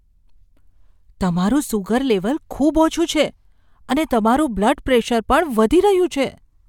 તમારું sugar level ખૂબ ઓછું છે, અને તમારું બ્લડ પ્રેશર પણ વધી રહ્યું છે.